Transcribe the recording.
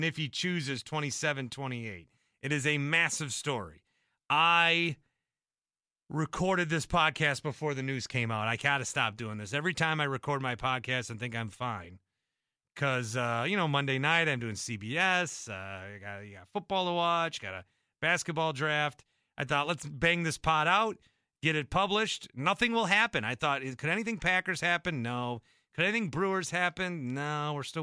if he chooses 27 28. It is a massive story. I recorded this podcast before the news came out. I got to stop doing this. Every time I record my podcast and think I'm fine, because, uh, you know, Monday night I'm doing CBS, uh, you, got, you got football to watch, got a basketball draft. I thought, let's bang this pod out, get it published. Nothing will happen. I thought, could anything Packers happen? No. Could anything Brewers happen? No. We're still